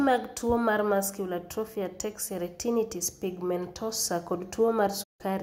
mag tuwo mar Muscular atrophy ataxia retinitis pigmentosa kod tuwo mar sukari